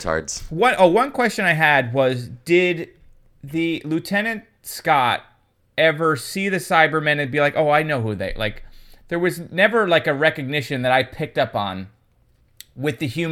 Unitards. What? Oh, one question I had was: Did the Lieutenant Scott ever see the Cybermen and be like, "Oh, I know who they like"? There was never like a recognition that I picked up on with the humans